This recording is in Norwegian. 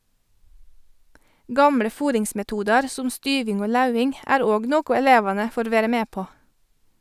Gamle fôringsmetodar som styving og lauving er òg noko elevane får vere med på.